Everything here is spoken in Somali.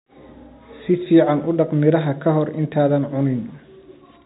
Si fiican u dhaq miraha ka hor intaadan cunin.